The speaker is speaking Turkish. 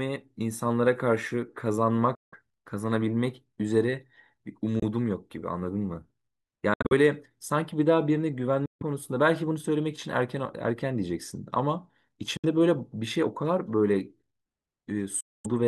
insanlara karşı kazanmak, kazanabilmek üzere bir umudum yok gibi anladın mı? Yani böyle sanki bir daha birine güvenme konusunda belki bunu söylemek için erken erken diyeceksin ama içimde böyle bir şey o kadar böyle e, soğudu